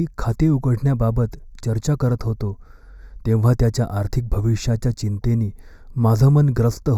खाते उघडण्याबाबत चर्चा करत होतो, तेव्हा त्याच्या आर्थिक भविष्याच्या चिंतेनी माझं मन ग्रस्त